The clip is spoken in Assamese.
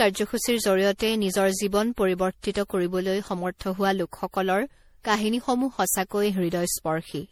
কাৰ্যসূচীৰ জৰিয়তে নিজৰ জীৱন পৰিৱৰ্তিত কৰিবলৈ সমৰ্থ হোৱা লোকসকলৰ কাহিনীসমূহ সঁচাকৈয়ে হৃদয়স্পৰ্শী!